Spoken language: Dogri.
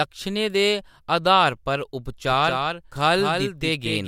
लक्षणें दे अधार पर उपचार खʼल्ल दित्ते गे